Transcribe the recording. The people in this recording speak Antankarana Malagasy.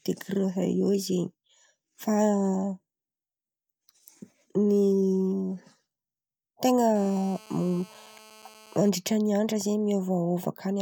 degre eo eo zen̈y. Fa ny ten̈a m- mandritra ny andra zen̈y miôvaôva kà ny